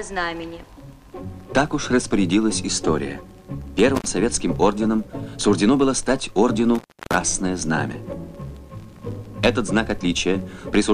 Знамени. Так уж распорядилась история. Первым советским орденом суждено было стать ордену Красное Знамя. Этот знак отличия